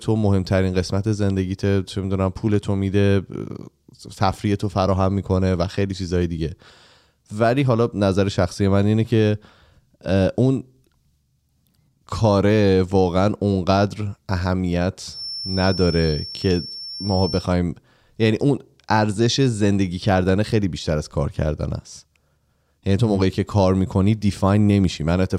تو مهمترین قسمت زندگیته چه میدونم پول تو میده تفریح تو فراهم میکنه و خیلی چیزهای دیگه ولی حالا نظر شخصی من اینه که اون کاره واقعا اونقدر اهمیت نداره که ما بخوایم یعنی اون ارزش زندگی کردن خیلی بیشتر از کار کردن است یعنی تو موقعی که کار میکنی دیفاین نمیشی من